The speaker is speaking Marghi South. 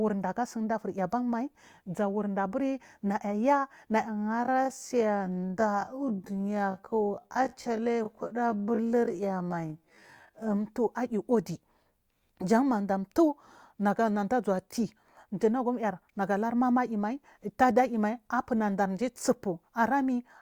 Zaumda aga sundunda ivinu aban mai zurnda aburi nayaya naya nara san da ayukuda bulur ya aban mai mtu ayi udy jan mamdu amtu nadazuw a tiy mdu nagum yar magalari mama ayimai maga luri tada ayim ay apunar nda ji chupu arami